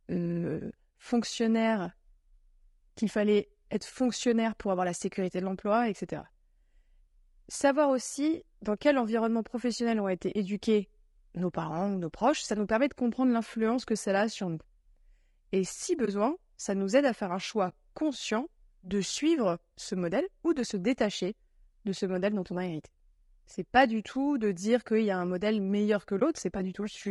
fonctionnaire, qu'il fallait être fonctionnaire pour avoir la sécurité de l'emploi, etc. Savoir aussi dans quel environnement professionnel ont été éduqués nos parents ou nos proches, ça nous permet de comprendre l'influence que cela a sur nous. Et si besoin, ça nous aide à faire un choix conscient de suivre ce modèle ou de se détacher de ce modèle dont on a hérité. C'est pas du tout de dire qu'il y a un modèle meilleur que l'autre, c'est pas du tout le sujet.